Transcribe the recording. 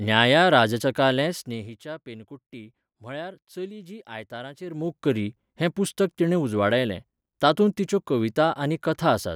न्यायाराझचकाले स्नेहिचा पेनकुट्टी, म्हळ्यार 'चली जी आयतारांचेर मोग करी' हें पुस्तक तिणें उजवाडायलें, तातूंत तिच्यो कविता आनी कथा आसात.